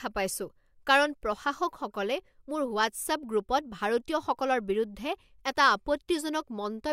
পাইছোঁ কাৰণ প্ৰশাসকসকলে মোৰ হোৱাট্ছআপ গ্ৰুপত ভাৰতীয়সকলৰ বিৰুদ্ধে এটা আপত্তিজনক মন্তব্য